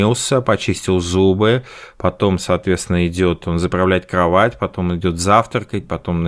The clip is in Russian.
умылся, почистил зубы, потом, соответственно, идет он заправлять кровать, потом идет завтракать, потом,